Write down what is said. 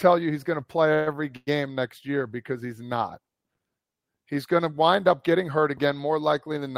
tell you he's going to play every game next year because he's not. He's going to wind up getting hurt again, more likely than